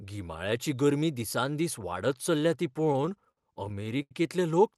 गिमाळ्याची गर्मी दिसान दीस वाडत चल्ल्या ती पळोवन अमेरिकेंतले लोक